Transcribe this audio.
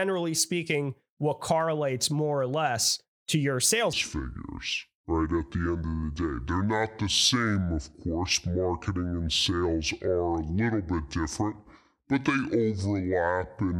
generally speaking what correlates more or less to your sales figures, right? At the end of the day, they're not the same, of course. Marketing and sales are a little bit different, but they overlap in